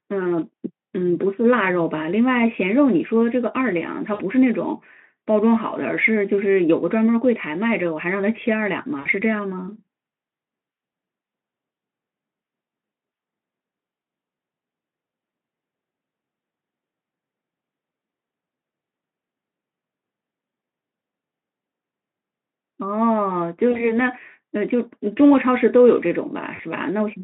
嗯嗯，不是腊肉吧？另外，咸肉你说这个二两，它不是那种包装好的，而是就是有个专门儿柜台卖这个我还让他切二两吗？是这样吗？哦，就那，呃，就嗯中国超市都有这种吧，是吧？那我行，